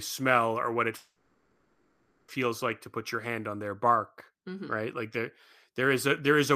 smell or what it feels like to put your hand on their bark mm-hmm. right like there there is a there is a